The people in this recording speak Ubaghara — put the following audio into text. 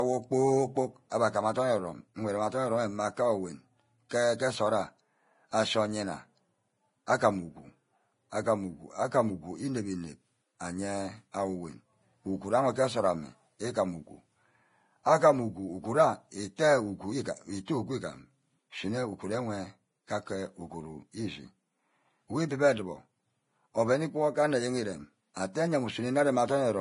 wor kpor-kpork abbe agama adorn ero-rome ngu rem adorn ero-rome ayo. mme atte wam ke nsort ayo ashi oyinna agam uguru. agam uguru ínep-ínep aye awem. uguru awe ke nsort ame igam ugo. agam ugo uguru atte ugo igam íshineh. uguru enwe ka-ke uguru eshi. wubib adubor oven iqiuo ke anor ayen írem atteh nne ame usnor ínard adorn erome-rome